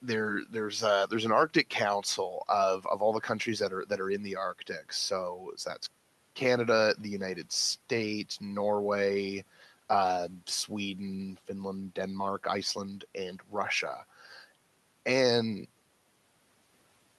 there there's uh there's an Arctic Council of of all the countries that are that are in the Arctic. So so that's Canada, the United States, Norway, uh Sweden, Finland, Denmark, Iceland, and Russia. And